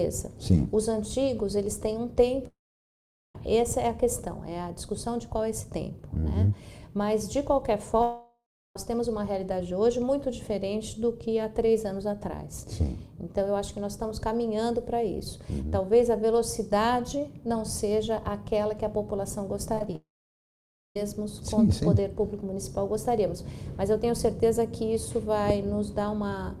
Sim. Os antigos, eles têm um tempo Essa é a questão, é a discussão de qual é esse tempo, né? uhum. né? Mas, de qualquer forma, nós temos uma realidade hoje muito diferente do que há três anos atrás. Sim. Então, eu acho que nós estamos caminhando para isso. Uhum. Talvez a velocidade não seja aquela que a população gostaria mesmos, como sim, poder público municipal, gostaríamos. Mas eu tenho certeza que isso vai nos dar uma